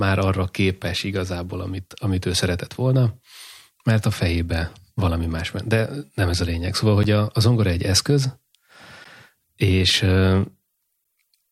már arra képes igazából, amit, amit ő szeretett volna, mert a fejébe valami más ment. De nem ez a lényeg. Szóval, hogy a, a zongora egy eszköz, és